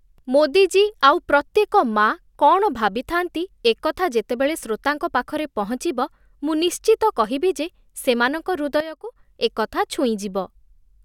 ମୋଦି ଜୀ ଆଉ ପ୍ରତ୍ୟେକ ମାଆ କ'ଣ ଭାବିଥାନ୍ତି ଏକଥା ଯେତେବେଳେ ଶ୍ରୋତାଙ୍କ ପାଖରେ ପହଞ୍ଚିବ ମୁଁ ନିଶ୍ଚିତ କହିବି ଯେ ସେମାନଙ୍କ ହୃଦୟକୁ ଏକଥା ଛୁଇଁଯିବ ।